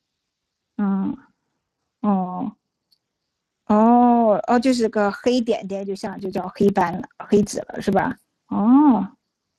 嗯，哦，哦，哦，就是个黑点点，就像就叫黑斑了，黑子了，是吧？哦，